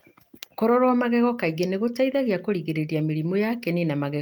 Kũrorwo magego kaingĩ nĩguteithagia kũrigĩrĩria mĩrimũ ya kĩnĩ na megego